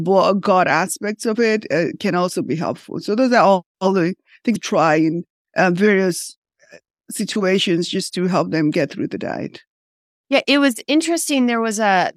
God aspects of it uh, can also be helpful so those are all, all the things try in uh, various uh, situations just to help them get through the diet yeah, it was interesting. There was a